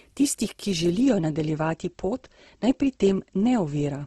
Tistih, ki želijo nadaljevati pot, naj pri tem ne ovira.